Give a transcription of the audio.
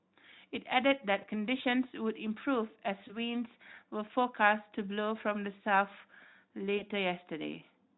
it added that conditions would improve as winds were forecast to blow from the south later yesterday